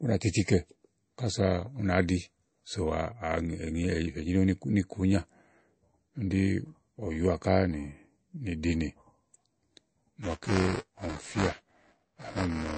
bù nà titike kàsa ù nàá ɖi sò wa ènyrewu ní ikùnya ùni ɖi ɔ̀yùà kà nì ɖinè màaké ɔmi fíà ɔmi bà mì nɔ